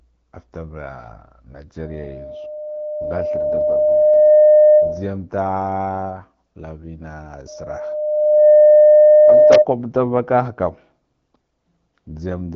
afte vah negeria yanzo nga thirea da barbagan be, nzeyamta tava enna zerra avata kubb vaka hakam nze yam da